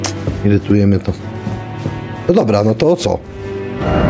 Irytuje mnie to. No dobra, no to o co?